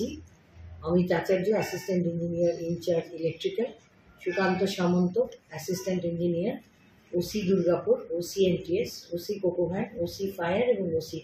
Amit Acharya assistant engineer in charge electrical Sukanta Samanta assistant engineer OC Durgapur OC NTS OC coke oven OC fire এবং OC